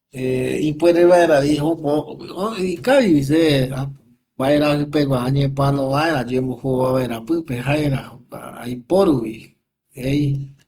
ipuere vaeravi se ikavi mbaerajipera añepoano vaera ayembo jova vaera pƚpe jaera jokua aiporuvi ei